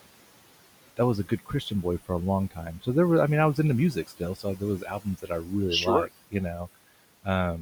that was a good Christian boy for a long time. So there were, I mean, I was into music still, so there was albums that I really sure. liked, you know. Um,